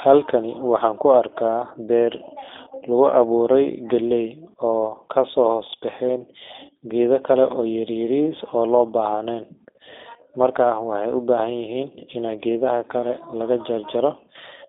Halkani waxaan ku arkaa beer akgu awiiray galleey oo kasoo hoos baxeen geeda kale oo yaryariis oo loo baahneen markaa waxeey u baahan yihiin inaa geedaha kale laga jarjaro